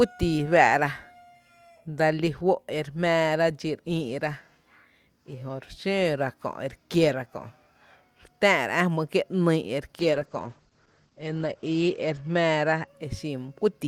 kuý tii re fáá’ra dsa lí fó’ ere jmⱥⱥ ra dxi e re ïï’ rá i jö re xǿǿ ra kö’ ere kiéra kö’, re täá’ra ä’ jmýý’ kié’ ‘nýý’ ere kiéra kö’ enɇ ii ere jmⱥⱥra e xin mý kuý